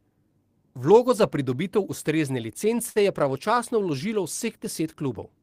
Vlogo za pridobitev ustrezne licence je pravočasno vložilo vseh deset klubov.